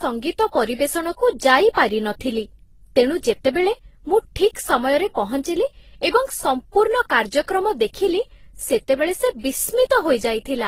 ସଙ୍ଗୀତ ପରିବେଷଣକୁ ଯାଇପାରି ନଥିଲି, ତେଣୁ ଯେତେବେଳେ ମୁଁ ଠିକ୍ ସମୟରେ ପହଞ୍ଚିଲି ଏବଂ ସମ୍ପୂର୍ଣ୍ଣ କାର୍ଯ୍ୟକ୍ରମ ଦେଖିଲି, ସେତେବେଳେ ସେ ବିସ୍ମିତ ହୋଇଯାଇଥିଲା।